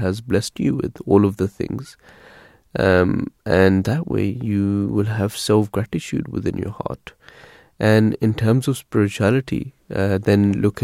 has blessed you with, all of the things. Um, and that way you will have self gratitude within your heart. And in terms of spirituality, uh, then look